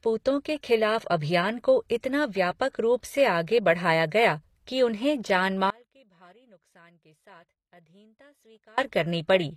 राजपूतों के खिलाफ अभियान को इतना व्यापक रूप से आगे बढ़ाया गया कि उन्हें जान माल करनी पड़ी।